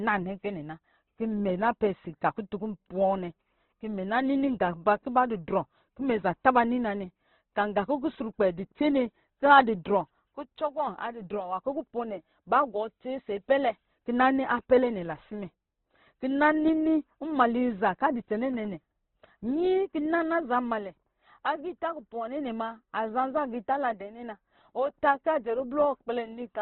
na nɛ kɛ nɛ na, kɔ̄ mɛ na pɛsi ka kutun kin pɔ̄ɔ̄ nɛ ki mɛ na ningā kuba didrɔ kimɛ za ni na nɛ, kan gā kin kusrukpɛ di cɛnɛ ka di drɔ kɔ̄ kupɔ̄ɔ̄ nɛ ba gɔɔ tsɛ sɔ̄ a pɛlɛ nɛ na si mɛ kina nini nmaliiza ka di cɛnɛ nɛ nɛ, nyi kinna na zanmalɛ agiita kupɔ̄ɔ̄ nwanɛ ma aza nzaa, nza agiita la dɛɛ nɛ na ɔta kajɛ ribli wɔ kpɛlɛ ni,